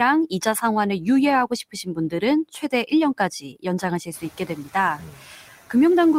이자 상환을 유예하고 싶으신 분들은 최대 1년까지 연장하실 수 있게 됩니다. 음. 금융당국이